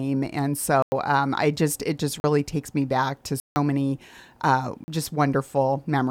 and so um, I just it just really takes me back to so many uh, just wonderful